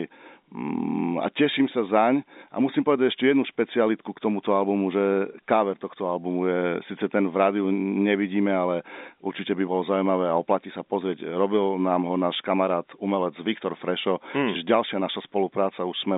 Mm, a teším sa zaň. A musím povedať ešte jednu špecialitku k tomuto albumu, že cover tohto albumu je, síce ten v rádiu nevidíme, ale určite by bolo zaujímavé a oplatí sa pozrieť. Robil nám ho náš kamarát umelec Viktor Frešo, hmm. čiže ďalšia naša spolupráca, už sme